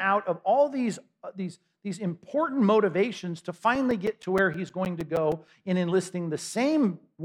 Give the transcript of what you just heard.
out of all these, uh, these, these important motivations to finally get to where he's going to go in enlisting the same